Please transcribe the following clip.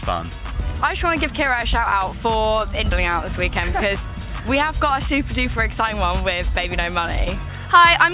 fun. I just want to give Kiera a shout out for the interviews pulling out this weekend because we have got a super duper exciting one with Baby No Money. Hi, I'm